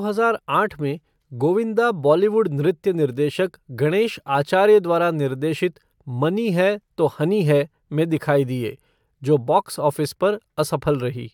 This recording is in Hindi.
हजार आठ में, गोविंदा बॉलीवुड नृत्य निर्देशक गणेश आचार्य द्वारा निर्देशित 'मनी है तो हनी है' में दिखाई दिए, जो बॉक्स ऑफ़िस पर असफल रही।